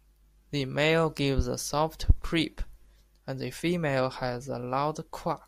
The male gives a soft "preep", and the female has a loud quack.